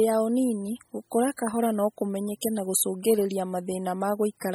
ya ũnini, gũkũra kahora no kũmenyeke na gũcũngĩrĩria mathĩna ma gũikara